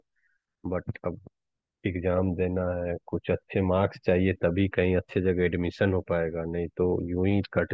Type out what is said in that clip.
but अब exam देना है कुछ अच्छे मार्क्स चाहिए तभी कहीं अच्छे जगह एडमिशन हो पाएगा नहीं तो यूं ही कट